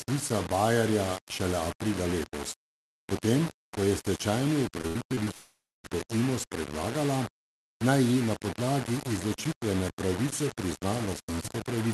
lastnica bajerja šele aprila letos, potem ko je stečajni upraviteljici družbe Imos predlagala, naj ji na podlagi izločitvene pravice prizna lastninsko